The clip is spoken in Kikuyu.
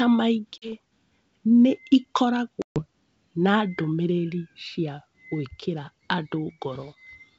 maingĩ, nĩ ikoragwo na ndũmĩrĩri cia gwĩkĩra andũ ngoro.